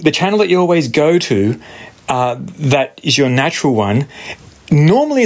the channel that you always go to, uh, that is your natural one, normally